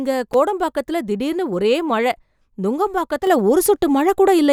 இங்க கோடம்பாக்கத்துல திடீர்னு ஒரே மழை, நுங்கம்பாக்கத்துல ஒரு சொட்டு மழை கூட